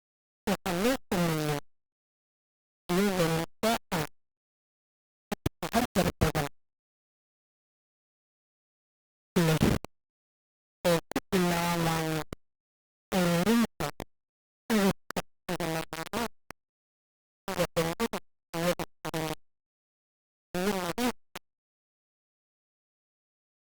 waxaa loo sameeyaa iyadoo la raacayo hab taxaddar badan leh oo ku bilaabmaya uruurinta agabka lagama maarmaanka ah sida dhoobada tayada sare leh, biyo nadiif ah,